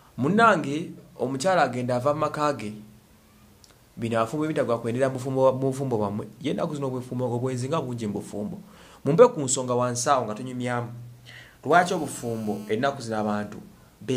munange omukyala agenda ava mu maka ge bino abafumbo ebitagwa kwendera mu bufumbo bwammwe yennaku zino obwefumbo obwenzi nga bungi mu bufumbo mumpe ku nsonga wansaawo nga tunyumyamu lwaki obufumbo ennaku zina abantu